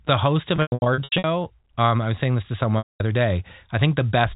the host of an award show, um, I was saying this to someone other day. I think the best